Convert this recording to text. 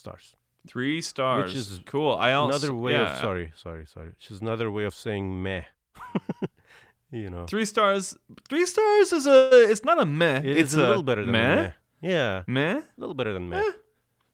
stars. Three stars, which is cool. I also another way yeah. of sorry, sorry, sorry. Which is another way of saying meh. you know, three stars. Three stars is a. It's not a meh. It it's a, a, little better than meh. meh. Yeah, meh. A little better than meh. Eh.